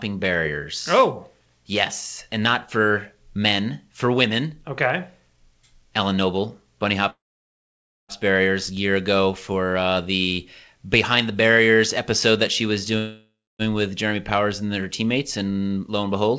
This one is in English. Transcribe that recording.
barriers. Oh. Yes, and not for men, for women. Okay. Ellen Noble, bunny hops barriers a year ago for uh, the behind the barriers episode that she was doing with Jeremy Powers and their teammates, and lo and behold,